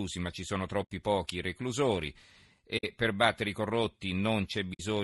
ma ci sono troppi pochi reclusori e per battere i corrotti non c'è bisogno